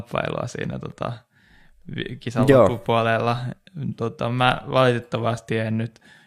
kamppailua siinä tota, kisan Joo. loppupuolella. Tota, mä valitettavasti en nyt